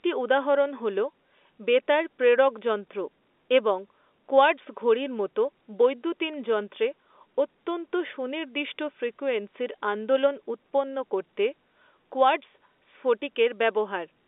উদাহরণ হল বেতার প্রেরকযন্ত্র এবং কোয়ার্টজ ঘড়ির মতো বৈদ্যুতিন যন্ত্রে অত্যন্ত সুনির্দিষ্ট ফ্রিকোয়েন্সির আন্দোলন উৎপন্ন করতে কোয়ার্টজ স্ফটিকের ব্যবহার।